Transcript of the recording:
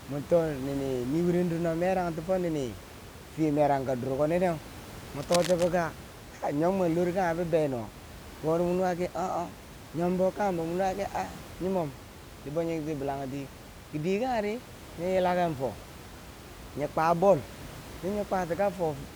mo too nini nii wurendo no merang ti fo nini fiye merangka durko nineu, mo to cho boo ka? hai nyom mwen lor kanghe bi bei no wo ri mo nuwa ki o ong, nyombo kanghembo mo nuwa ki e nyimom. di bo nyi ti bilangti ki diye kangheri, nyi yilaken fo, nya kwa boll no nya kwati ka fo